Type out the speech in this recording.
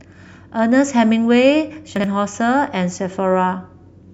Ernest Hemingway Seinheiser and Sephora